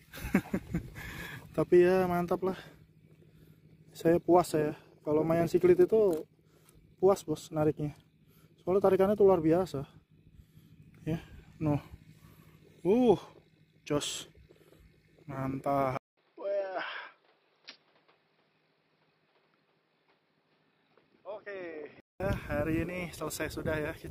Tapi ya mantap lah. Saya puas ya Kalau mayan siklit itu puas bos nariknya soalnya tarikannya tuh luar biasa ya no uh jos mantap Wah. oke ya hari ini selesai sudah ya kita